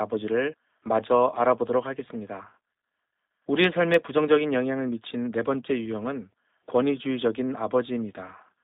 아버지를 마저 알아보도록 하겠습니다. 우리의 삶에 부정적인 영향을 미친 네 번째 유형은 권위주의적인 아버지입니다.